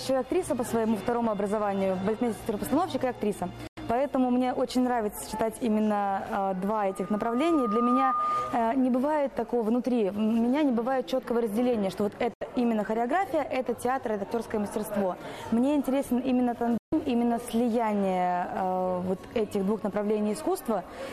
еще и актриса по своему второму образованию, балетмейстер-постановщик и актриса. Поэтому мне очень нравится сочетать именно э, два этих направления. Для меня э, не бывает такого внутри, у меня не бывает четкого разделения, что вот это именно хореография, это театр, это актерское мастерство. Мне интересен именно тандем, именно слияние э, вот этих двух направлений искусства.